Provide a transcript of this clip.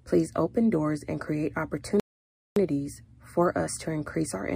Please open doors and create opportunities for us to increase our